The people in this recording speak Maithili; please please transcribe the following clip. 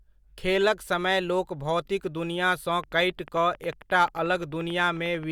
खेलक समय लोक भौतिक दुनिऑ सॅं कटि कऽ एकटा अलग दुनिआमे